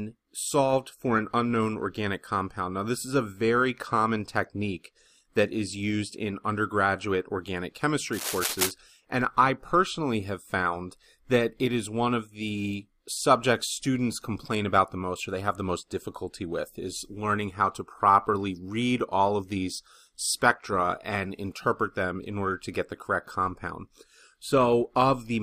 solved for an unknown organic compound. Now this is a very common technique that is used in undergraduate organic chemistry courses. And I personally have found that it is one of the subjects students complain about the most or they have the most difficulty with is learning how to properly read all of these spectra and interpret them in order to get the correct compound. So, of the